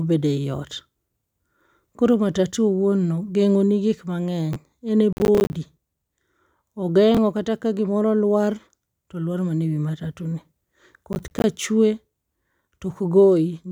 obedo ei ot. Koro matatu owuon no geng'o ni gik mang'eny. En e body. Ogeng'o kata ka gimoro lwar, tolwar mana e wi matatu ni, koth ka chwe tok goyi